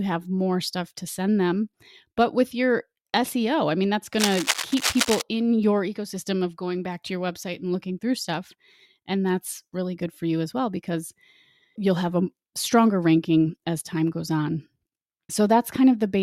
have more stuff to send them, but with your SEO. I mean, that's going to keep people in your ecosystem of going back to your website and looking through stuff. And that's really good for you as well because you'll have a stronger ranking as time goes on. So that's kind of the